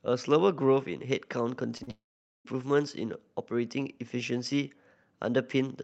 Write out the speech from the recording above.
a slower growth in headcount continued improvements in the operating efficiency underpinned the